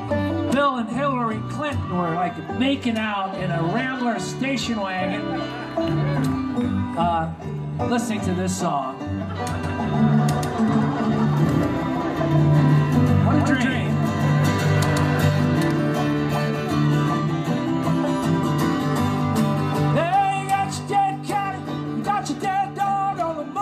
Bill and Hillary Clinton were like making out in a Rambler station wagon, uh, listening to this song. What a dream.